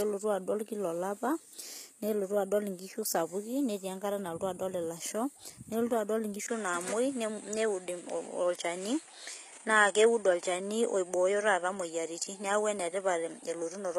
kelotu adol kila olapa, neeku kelotu adol nkishu sapukin netii enkata adol ilasho, nelotu adol nkishu naamuoi, neud olchani. Naa keud olchani oibooyo taata moyiaritin neeku enetipat elotunoto